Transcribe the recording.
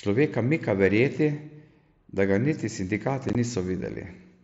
Človeka mika verjeti, da ga niti sindikati niso videli.